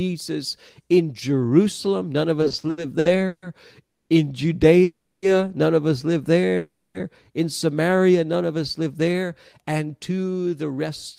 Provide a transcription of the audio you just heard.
Jesus in Jerusalem. None of us live there. In Judea, none of us live there. In Samaria, none of us live there. And to the rest